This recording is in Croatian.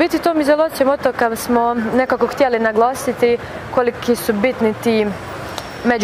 biti tom izolacijom otoka smo nekako htjeli naglasiti koliki su bitni ti